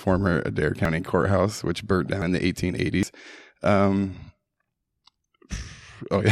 former Adair County Courthouse, which burnt down in the 1880s. Um, oh